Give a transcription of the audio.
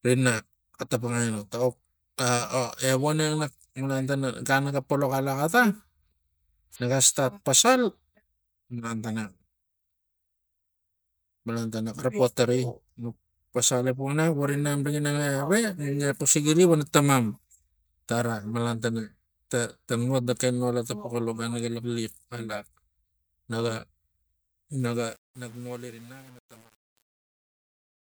vo neng gan tana naga polox alax ata naga stat pasal malan tana malan tana xara po tarai pasal epuxinang vo ri namrik inang eve nuk ngiax usigiri vo na tamam tara malan tana ta tang ot nak ken nola tapuki gan naga laxliax naga naga naga nak noli ri nak en a tamak lo- lo ta lo